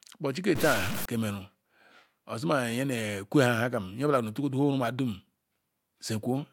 obochi nke-tah ozimah nyene ekwu-ah nu hakam nyeobula ne etu the whole omu-ah zekwo